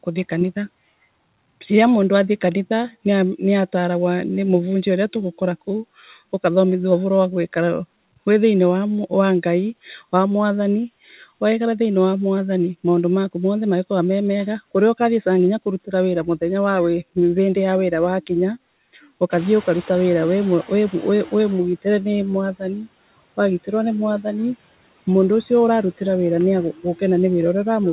Kathie kanitha. Riria mundu athie kanitha niataragwa ni muvunjia uria tugokora kuu. Tukathomithua wega wa gwikara thiini wa mwathani. Wekara thiini wa Mwathani, maundu maku monthe magikoneo me mega kuriaukathiesaga nginya kurutira wira muthenya wa wi undi ya wira wakinya, u Kathie ukaruta wira wi mu wimugitire ni. Mwathani, mundu ucio urarutira wira niagukena niwara uria